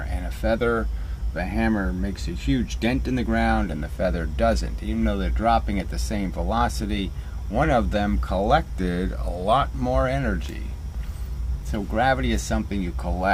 and a feather, the hammer makes a huge dent in the ground and the feather doesn't. Even though they're dropping at the same velocity, one of them collected a lot more energy. So gravity is something you collect.